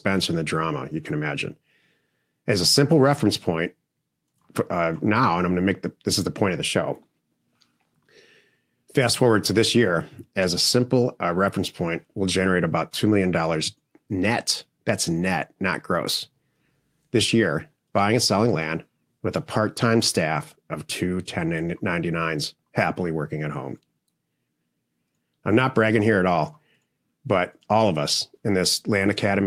expense and the drama you can imagine. As a simple reference point uh, now, and I'm going to make the, this is the point of the show. Fast forward to this year, as a simple uh, reference point, we'll generate about $2 million net. That's net, not gross, this year buying and selling land with a part time staff of two 1099s happily working at home. I'm not bragging here at all, but all of us in this Land Academy